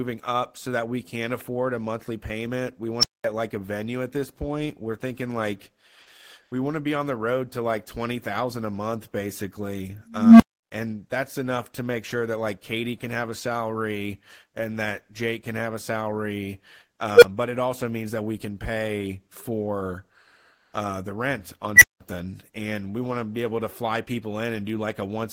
moving up so that we can afford a monthly payment. We want get like a venue at this point. We're thinking like we want to be on the road to like 20,000 a month basically. and that's enough to make sure that like Katie can have a salary and that Jake can have a salary. Um, but it also means that we can pay for, uh, the rent on something, and we want to be able to fly people in and do like a once